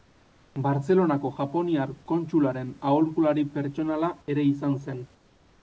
Bartzelonako japoniar kontsularen aholkulari pertsonala ere izan zen.